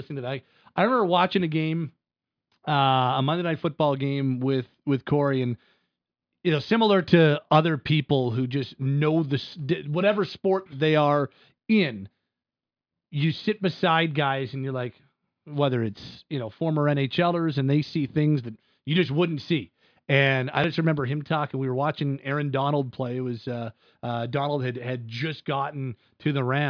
listening to that. I remember watching a game, uh, a Monday night football game with, with Corey and, you know, similar to other people who just know this, whatever sport they are in, you sit beside guys and you're like, whether it's, you know, former NHLers and they see things that you just wouldn't see and I just remember him talking. We were watching Aaron Donald play. It was uh, uh, Donald had had just gotten to the